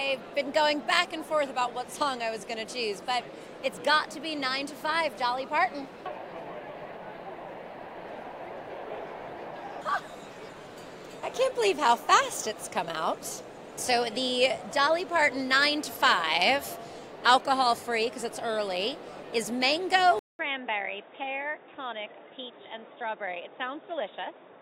been going back and forth about what song I was going to choose, but it's got to be 9 to 5, Dolly Parton. can't believe how fast it's come out. So the Dolly Parton 9 to 5, alcohol free because it's early, is mango, cranberry, pear, tonic, peach, and strawberry. It sounds delicious.